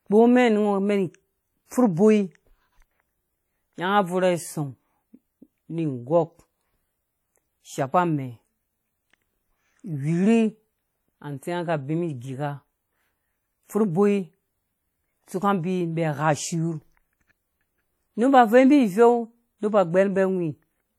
kpɔ mɛn fur bɔi nyanga aburha sorh ni gɔk shap amɛ whirhi atsenga ka bĩ mɛn gika fur uboi tsuka mbi mbi agha surh niba vɛu mbi iveu neba gberh mbi awi